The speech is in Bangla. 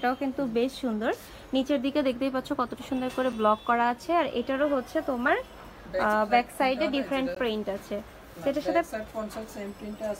এটাও কিন্তু বেশ সুন্দর নিচের দিকে দেখতেই পাচ্ছ কতটা সুন্দর করে ব্লক করা আছে আর এটারও হচ্ছে তোমার ব্যাক সাইডে ডিফারেন্ট প্রিন্ট আছে হ্যাঁ, সেটার সাথে সেম প্রিন্ট আছে